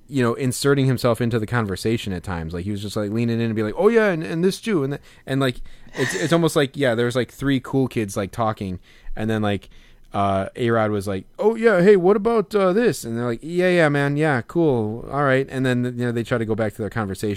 you know, inserting himself into the conversation at times. Like he was just like leaning in and be like, "Oh yeah, and, and this Jew," and and like it's it's almost like yeah, there's like three cool kids like talking, and then like uh, A Rod was like, "Oh yeah, hey, what about uh, this?" And they're like, "Yeah, yeah, man, yeah, cool, all right." And then you know they try to go back to their conversation,